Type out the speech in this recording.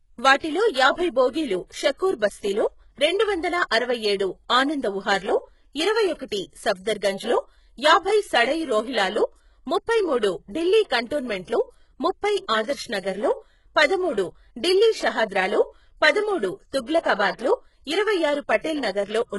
వాటిలో యాభై బోగీలు షకూర్ బస్తిలో, రెండు వందల అరవై ఏడు ఆనంద వుహార్లో, ఇరవై ఒకటి సఫ్దర్ గంజ్లో, యాభై సడై రోహిల్లాలో, ముప్పై మూడు ఢిల్లీ కంటోన్మెంట్లో ముప్పై ఆదర్శ్ నగర్లో, పదమూడు ఢిల్లీ షహాద్రాలో, పదమూడు తుగ్లకాబాద్లో, ఇరవై ఆరు పటేల్ నగర్లో